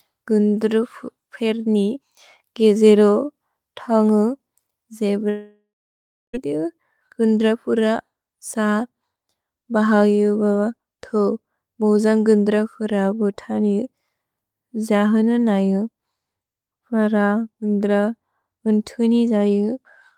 गुन्द्रु फुर्नि गेजेरो थन्गु जेब्र गिरिदु गुन्द्र फुर सफ् बहयु बव थु मौजन् गुन्द्र फुर बोतनि। जहननयु फर गुन्द्र उन्तुनिजयु।